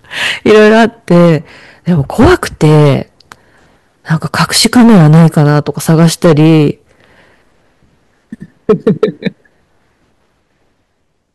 いろいろあって、でも怖くて、なんか隠しカメラないかなとか探したり、